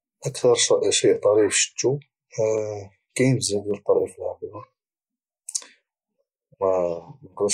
اكثر شيء طريف شتو كاينين بزاف ديال الطرائف في الحقيقة منقدرش